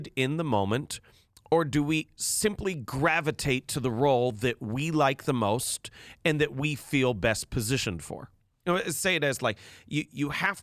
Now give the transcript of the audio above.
in the moment? or do we simply gravitate to the role that we like the most and that we feel best positioned for? know, say it as like you you have